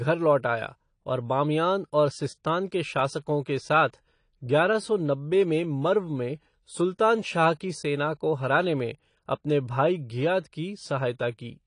घोर लौट आया, और बामियान और सिस्तान के शासकों के साथ, ग्यारह सौ नब्बे में मर्व में सुल्तान शाह की सेना को हराने में अपने भाई घियाथ की सहायता की।